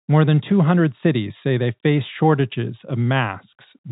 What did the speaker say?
More than 200 cities say they face shortages of masks,